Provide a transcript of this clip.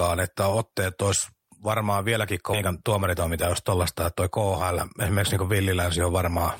että otteet olisi varmaan vieläkin liikan tuomaritoiminta olisi tuollaista, että toi KHL, esimerkiksi niin Villilänsi on varmaan,